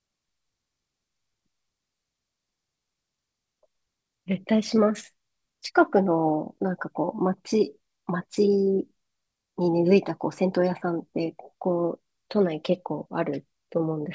絶対します。近くの、なんかこう、町、町に根付いたこう銭湯屋さんってこう都内結構あると思うんで